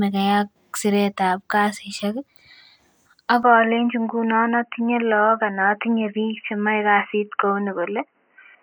siretab kasisiek akalenji ngunon atinye lakok anan atinye bik chemoe kasit kouni kole